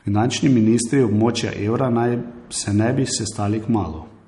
Finančni ministri območja evra naj se ne bi sestali kmalu.